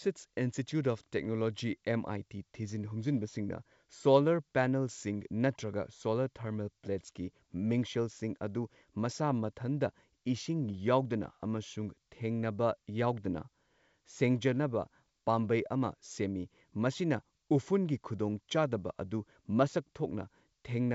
institute of Technology MIT ꯊꯤꯖꯤꯟ ꯍꯨꯝꯖꯤꯟꯕꯁꯤꯡꯅ solar ꯄꯦꯅꯦꯜꯁꯤꯡ ꯅꯠꯇ꯭ꯔꯒ ꯁꯣꯂꯔ ꯊꯔꯃꯦꯜ ꯄ꯭ꯂꯦꯠꯁꯀꯤ ꯃꯤꯡꯁꯦꯜꯁꯤꯡ ꯑꯗꯨ ꯃꯁꯥ ꯃꯊꯟꯗ ꯏꯁꯤꯡ ꯌꯥꯎꯗꯅ ꯑꯃꯁꯨꯡ ꯊꯦꯡꯅꯕ ꯌꯥꯎꯗꯅ ꯁꯦꯡꯖꯅꯕ ꯄꯥꯝꯕꯩ ꯑꯃ ꯁꯦꯝꯃꯤ ꯃꯁꯤꯅ ꯎꯐꯨꯟꯒꯤ ꯈꯨꯗꯣꯡꯆꯥꯗꯕ ꯑꯗꯨ ꯃꯁꯛ ꯊꯣꯛꯅ ꯊꯦꯡꯅꯕ